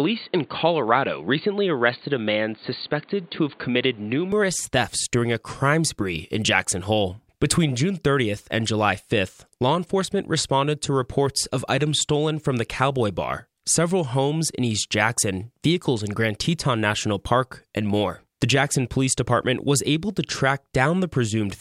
Police in Colorado recently arrested a man suspected to have committed numerous thefts during a crime spree in Jackson Hole. Between June 30th and July 5th, law enforcement responded to reports of items stolen from the Cowboy Bar, several homes in East Jackson, vehicles in Grand Teton National Park, and more. The Jackson Police Department was able to track down the presumed